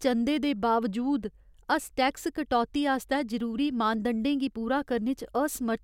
चंदे दे बावजूद, अस टैक्स कटौती आस्तै जरूरी मानदंडें गी पूरा करने च असमर्थ